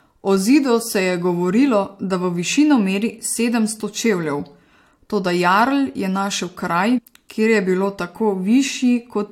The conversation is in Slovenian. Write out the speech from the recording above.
O Zidu se je govorilo, da v višino meri sedemsto čevljev, toda Jarl je našel kraj, kjer je bil tako višji kot